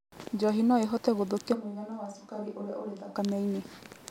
Njohi no ĩhote gũthũkia mũigana wa cukari ũrĩa ũrĩ thakame-inĩ.